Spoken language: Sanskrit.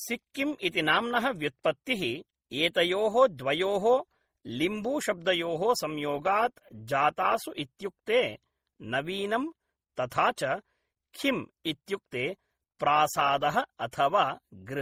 सिक्किम् इति नाम्नः व्युत्पत्तिः एतयोः द्वयोः लिम्बूशब्दयोः संयोगात् जातासु इत्युक्ते नवीनं तथा च ख्यिम् इत्युक्ते प्रासादः अथवा